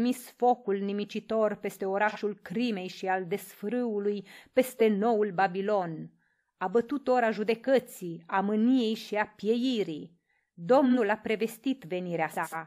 trimis focul nimicitor peste orașul crimei și al desfrâului, peste noul Babilon. A bătut ora judecății, a mâniei și a pieirii. Domnul a prevestit venirea sa.